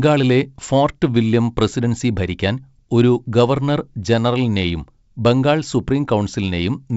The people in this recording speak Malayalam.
ബംഗാളിലെ ഫോർട്ട് വില്യം പ്രസിഡൻസി ഭരിക്കാൻ ഒരു ഗവർണർ ജനറലിനെയും ബംഗാൾ സുപ്രീം കൗൺസിലിനെയും